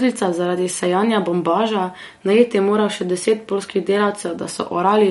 mrzlica zaradi sejanja bombaža, najeti je moral še deset poljskih delavcev, da so orali,